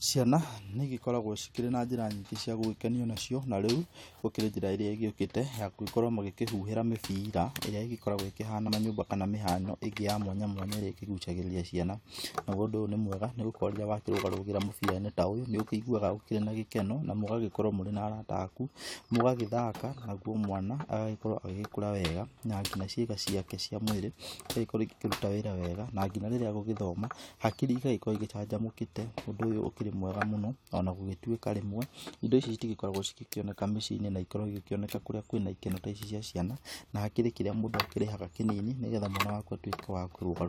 Ciana nĩigĩkoragwo cikĩri na njĩra nyingĩ cia gũgĩkenio nacio, na rĩu gũkĩrĩ njĩra ĩrĩa ĩgĩũkĩte ya gũgĩkorwo magĩkĩhuhĩra mĩbira, ĩrĩa ĩgĩkoragwo ĩkĩhana manyũmba kana mĩhano ĩngĩ ya mwanya mwanya ĩrĩa ĩkĩgucagĩrĩria ciana. Naguo ũndũ ũyũ nĩmwega nĩgũkorwo rĩrĩa wakĩrũgarũgĩra mũbira-inĩ ta ũyũ nĩũkĩiguaga ũkĩrĩ na gĩkeno, na mũgagĩkorwo mũrĩ na arata aku. Mũgagĩthaka, naguo mwana agagĩkorwo agĩgĩkũra wega na nginya ciĩga ciake cia mwĩrĩ ĩgagĩkorwo igĩkĩruta wĩra wega. Na nginya rĩrĩa agũgĩthoma, hakiri igagĩkorwo igĩcanjamũkĩte. Ũndũ ũyũ ũkĩrĩ mwega mũno, onagũgĩtuĩka, indo ici itĩgĩkoragwo cĩgĩkĩoneka mĩcinĩ na igĩkoragwo igĩkĩoneka kũrĩa kwĩ na ikeno ta ici cia ciana. Na hakĩrĩ kĩrĩa mũndũ akĩrĩhaga kĩnĩni, nĩgetha mwana wakũ atuĩke wa kũrũga